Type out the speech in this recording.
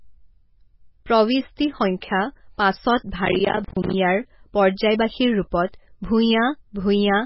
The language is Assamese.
প্ৰৱিষ্টি সংখ্যা পাঁচত ভাৰিয়া ভূমিয়াৰ পৰ্যায়বাসীৰ ৰূপত ভূইঁয়া, ভূইয়াঁ,